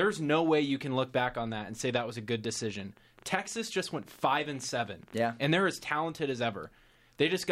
there's no way you can look back on that and say that was a good decision. Texas just went 5 and 7. Yeah. And they're as talented as ever. They just